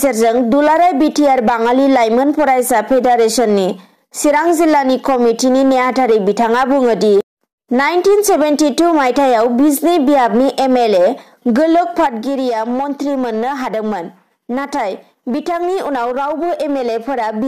गेजेरजों दुलाराय बिटिआर बाङालि लाइमोन फरायसा फेडारेशननि Sirang Zilani Committee ni atari bitanga bungadi. 1972 maitayaw bizni biabni MLA gulok patgiriya montri manna hadangman. Natay, bitangni unaw raubu MLA para